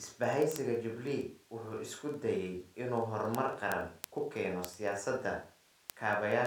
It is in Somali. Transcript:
Isbahaysiga Jubilee wuxuu isku dayay inuu horumar qaran ku keeno siyaasadaha kaabayaasha